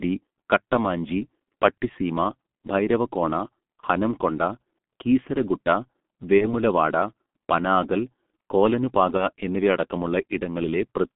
കട്ടമാഞ്ചി, പട്ടിസീമ, ഭൈരവകോണ, ഹനംകൊണ്ട, കീസരഗുട്ട, വേമുലവാഡ, പനാഗൽ, കോലനുപാക എന്നിവയടക്കമുള്ള ഇടങ്ങളിലെ പ്രത്യേക